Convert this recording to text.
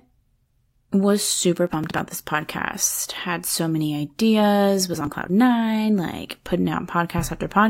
was super pumped about this podcast. Had so many ideas. Was on cloud nine, like putting out podcast after